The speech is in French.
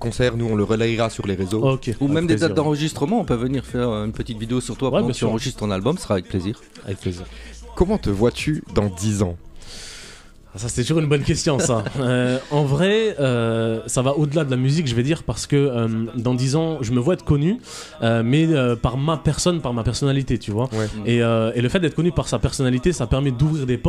concert, nous on le relayera sur les réseaux. Ou même des dates d'enregistrement, on peut venir faire euh, une petite vidéo sur toi pendant que tu enregistres ton album, ce sera avec plaisir. Avec plaisir. Comment te vois-tu dans 10 ans ah, ça, c'est toujours une bonne question, ça. Euh, en vrai, euh, ça va au-delà de la musique, je vais dire, parce que euh, dans 10 ans, je me vois être connu, mais par ma personne, par ma personnalité, tu vois. Et, le fait d'être connu par sa personnalité, ça permet d'ouvrir des